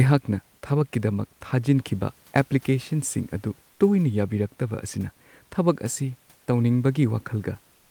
ꯑꯩꯍꯥꯛꯅ ꯊꯕꯛꯀꯤꯗꯃꯛ ꯊꯥꯖꯤꯟꯈꯤꯕ ꯑꯦꯄ꯭ꯂꯤꯀꯦꯁꯟꯁꯤꯡ ꯑꯗꯨ ꯇꯣꯏꯅ ꯌꯥꯕꯤꯔꯛꯇꯕ ꯑꯁꯤꯅ ꯊꯕꯛ ꯑꯁꯤ ꯇꯧꯅꯤꯡꯕꯒꯤ ꯋꯥꯈꯜꯒ